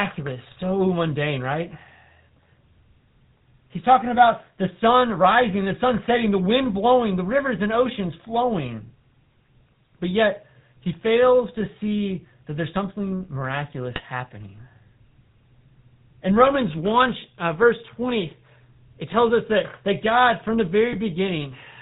miraculous so mundane, right? He's talking about the sun rising, the sun setting, the wind blowing, the rivers and oceans flowing. But yet, he fails to see that there's something miraculous happening. In Romans 1, uh, verse 20, it tells us that, that God, from the very beginning,